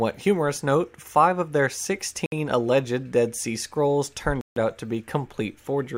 humorous note, five of their 16 alleged Dead Sea Scrolls turned out to be complete forgeries.